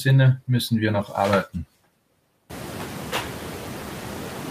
Sinne müssen wir noch arbeiten.